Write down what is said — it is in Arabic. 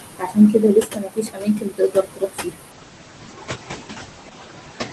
فعشان كده لسه ما فيش أماكن تقدر تروح فيها